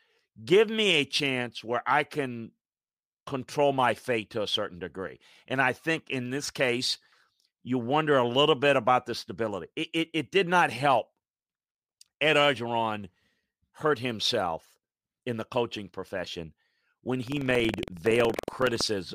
give me a chance where I can control my fate to a certain degree. And I think in this case, you wonder a little bit about the stability. It, it, it did not help Ed Orgeron hurt himself in the coaching profession when he made veiled criticisms